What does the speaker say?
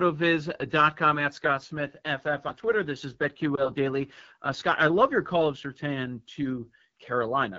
rotoviz.com at Scott Smith FF on Twitter. This is BetQL Daily. Uh, Scott, I love your call of Surtain to Carolina